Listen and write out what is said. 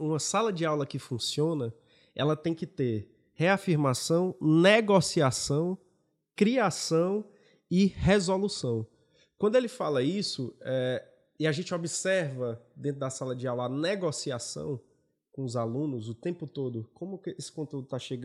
uma sala de aula que funciona, ela tem que ter reafirmação, negociação, criação e resolução. Quando ele fala isso, é, e a gente observa dentro da sala de aula a negociação com os alunos o tempo todo, como que esse conteúdo está